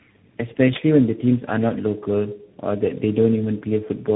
especially when the teams are not local or that they don't even play football